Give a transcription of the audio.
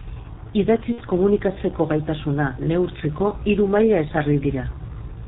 Idatziz komunikatzeko gaitasuna neurtzeko hiru maila ezarri dira.